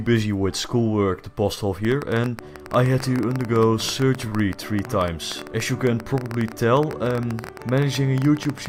busy with schoolwork the past half year and I had to undergo surgery three times. As you can probably tell, um, managing a YouTube channel